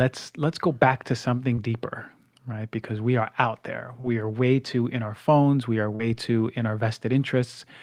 Let's let's go back to something deeper right? Because we are out there. We are way too in our phones. We are way too in our vested interests.